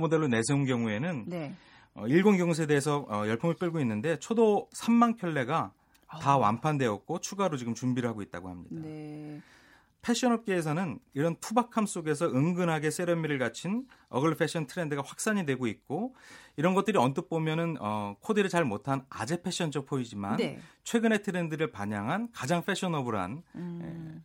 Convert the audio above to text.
모델로 내세운 경우에는 네. 어, 10경세대에서 어, 열풍을 끌고 있는데 초도 3만 켤레가 다 아. 완판되었고 추가로 지금 준비를 하고 있다고 합니다. 네. 패션업계에서는 이런 투박함 속에서 은근하게 세련미를 갖춘 어글 패션 트렌드가 확산이 되고 있고 이런 것들이 언뜻 보면은 어, 코디를 잘 못한 아재 패션적 포이지만 네. 최근의 트렌드를 반영한 가장 패셔너블한 음. 에, 예,